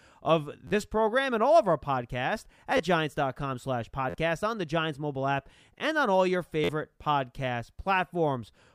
of this program and all of our podcasts at giants.com slash podcast on the Giants mobile app and on all your favorite podcast platforms.